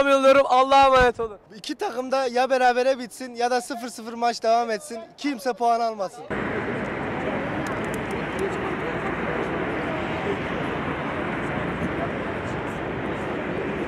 yolluyorum. Allah'a emanet olun. İki takım da ya berabere bitsin ya da 0-0 maç devam etsin. Kimse puan almasın.